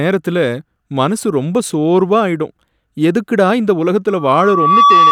நேரத்துல மனசு ரொம்ப சோர்வா ஆயிடும், எதுக்குடா இந்த உலகத்துல வாழ்றோம்னு தோணும்.